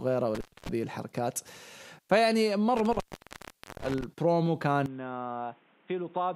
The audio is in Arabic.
وغيره ذي الحركات فيعني مره البرومو كان آه، في له طابع